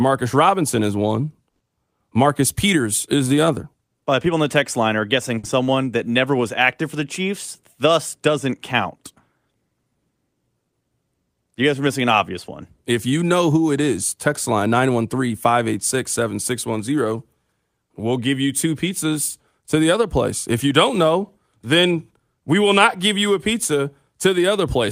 Demarcus Robinson is one. Marcus Peters is the other. By people in the text line are guessing someone that never was active for the Chiefs, thus doesn't count. You guys are missing an obvious one. If you know who it is, text line 913 586 7610. We'll give you two pizzas to the other place. If you don't know, then we will not give you a pizza to the other place.